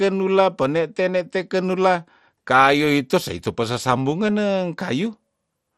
kenula penete- nete kenula kayu itu so itu pese sambungeneng kayu